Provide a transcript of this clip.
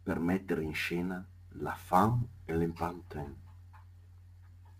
per mettere in scena "La Femme et le Pantin".